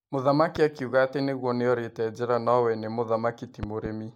Mũthamaki akiuga atĩ nĩguo nĩorĩte njĩra no we nĩ mũthamaki ti mũrĩmi.